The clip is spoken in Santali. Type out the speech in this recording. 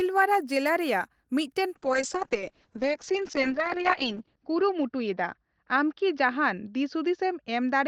ᱵᱷᱤᱞᱣᱟᱨᱟ ᱡᱤᱞᱟ ᱨᱮᱭᱟᱜ ᱢᱤᱫᱴᱮᱱ ᱯᱚᱭᱥᱟ ᱛᱮ ᱵᱷᱮᱠᱥᱤᱱ ᱥᱮᱸᱫᱨᱟᱭ ᱨᱮᱭᱟᱜ ᱤᱧ ᱠᱩᱨᱩᱢᱩᱴᱩᱭ ᱮᱫᱟ, ᱟᱢ ᱠᱤ ᱡᱟᱦᱟᱱ ᱫᱤᱥᱦᱩᱫᱤᱥ ᱮᱢ ᱮᱢ